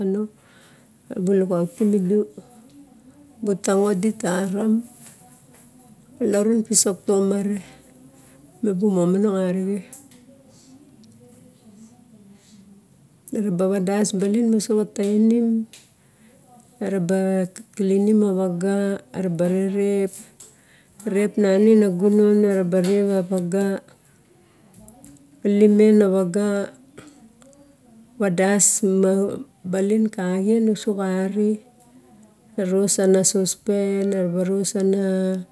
kano, ebu luxautik idi, ebu tango di tarain, alarun pisok tomare, mebu momonong arixe. Miraba vadas baling muso xa tainim, eraba klinim a vaga, eraba rerep, rep nangin a gunon, era ba rep avaga, limen a vaga vadas ma balin ka xien uso xari, ros ana sospen, ava ros ana